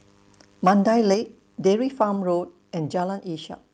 Mandai Lake Dairy Farm Road and Jalan Ishak